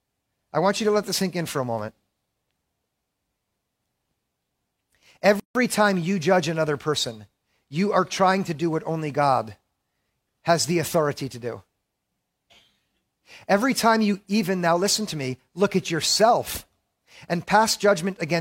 I want you to let this sink in for a moment. Every time you judge another person, you are trying to do what only God has the authority to do. Every time you even now listen to me, look at yourself and pass judgment against